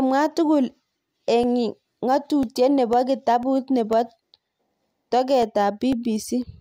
tugul ik ng'ang'utyet nebo kitabut nebo toget, BBC.